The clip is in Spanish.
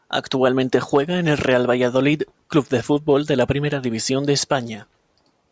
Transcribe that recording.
Actualmente juega en el Real Valladolid C. F. de la Primera División de España.